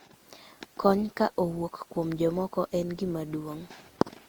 kony ka owuok kuom jomoko en gima duong'